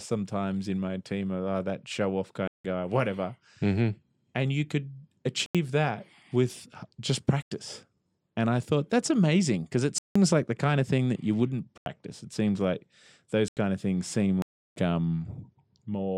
sometimes in my team of oh, that show off kind guy, whatever. Mm-hmm. And you could achieve that with just practice. And I thought, that's amazing because it seems like the kind of thing that you wouldn't practice. It seems like those kind of things seem um, more,